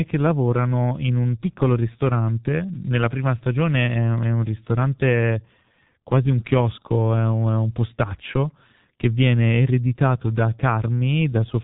che lavorano in un piccolo ristorante. Nella prima stagione è, un, è un ristorante quasi un chiosco, è un, è un, postaccio che viene ereditato da Carmi, da suo